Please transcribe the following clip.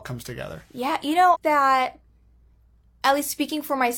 comes together yeah you know that at least speaking for